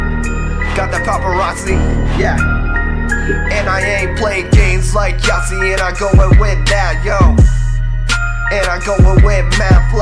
Got that paparazzi, yeah. And I ain't playing games like Yahtzee, and I goin' with that, yo. And I'm going with mad